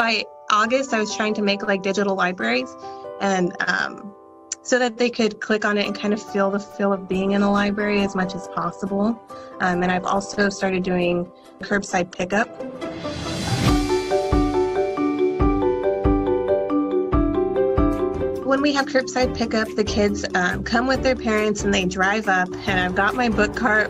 By August, I was trying to make like digital libraries and um, so that they could click on it and kind of feel the feel of being in a library as much as possible. Um, and I've also started doing curbside pickup. When we have curbside pickup, the kids um, come with their parents and they drive up. And I've got my book cart